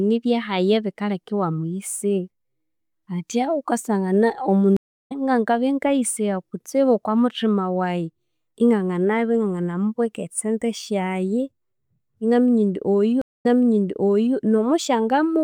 nibyahayi ibikalheka iwamuyisigha? Hathya wukasangana omundu eyangangabya ingayisigha kutsibu okw'omuthima wayi inganganabya inganganamubweka esente syayi ingaminya indi oyu n'omusyangamubulha